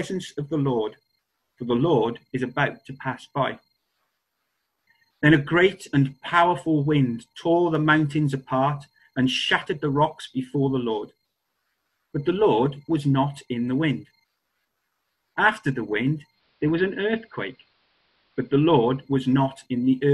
presence of the Lord, for the Lord is about to pass by. Then a great and powerful wind tore the mountains apart and shattered the rocks before the Lord. But the Lord was not in the wind. After the wind, there was an earthquake, but the Lord was not in the